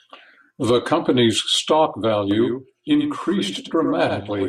The company's stock value increased dramatically